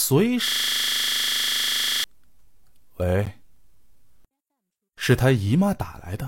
随手喂，是他姨妈打来的。